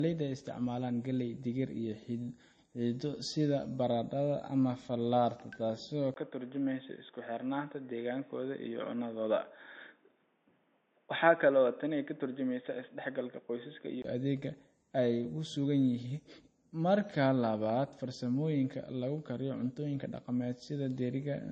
waxay isticmaalaan galley, digir, ama xididdo sida barandhada ama fallarta, taasoo ka tarjumaysa isku xirnaanta deegaankooda iyo cunnadooda. Waxa kale oo tani ka tarjumaysaa is-dhexgalka qoyska iyo deegaanka ay ku sugan yihiin. Marka labaad, farsamooyinka lagu kariyo cuntooyinka dhaqameed sida dheriga